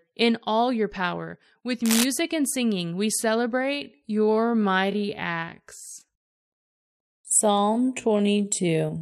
in all your power. With music and singing, we celebrate your mighty acts. Psalm 22